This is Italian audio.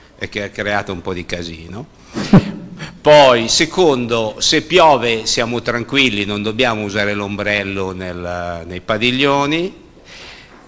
e che ha creato un po' di casino. Poi, secondo, se piove siamo tranquilli, non dobbiamo usare l'ombrello nei padiglioni.